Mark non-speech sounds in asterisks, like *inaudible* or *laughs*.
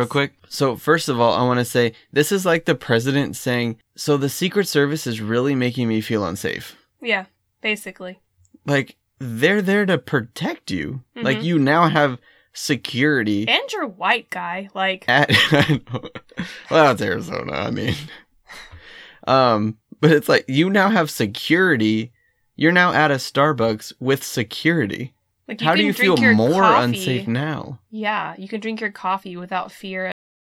real quick? So first of all, I want to say this is like the president saying, "So the Secret Service is really making me feel unsafe." Yeah, basically. Like they're there to protect you. Mm-hmm. Like you now have security. And you're white guy, like at *laughs* well, that's Arizona. I mean, *laughs* um, but it's like you now have security. You're now at a Starbucks with security. Like How do you feel more coffee. unsafe now? Yeah, you can drink your coffee without fear